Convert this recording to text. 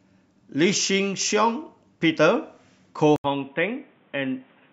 Lee Shih Shiong Peter Koh Hong Teng and